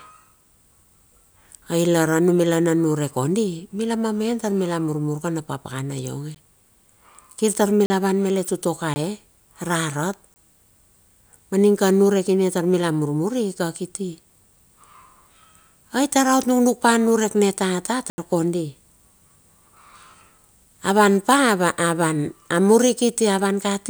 Ai lar anumila na nurek kondi. mila mamaingan ka tar mila murmur na pakpakana ionge. Kirtar mila van melet utuokae, rarat. aning ka niurek ininge tar mila murmuri ika kiti. Ai tar aot nuknuk pa niurek ni tata tar kondi. Avan pa avan. amuri kiti avan kati,